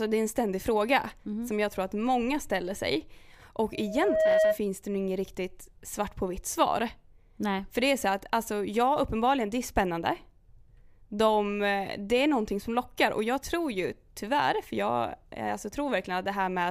det är en ständig fråga mm. som jag tror att många ställer sig. Och egentligen så finns det nog inget riktigt svart på vitt svar. Nej. För det är så att, alltså ja uppenbarligen det är spännande de, eh, det är någonting som lockar och jag tror ju tyvärr, för jag eh, alltså, tror verkligen att det här med